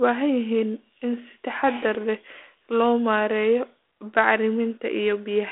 baahan yihiin in si taxadar leh loo maareeyo bacriminta iyo biyaha.